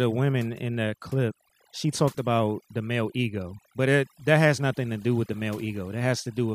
the women in that clip, she talked about the male ego, but it, that has nothing to do with the male ego. That has to do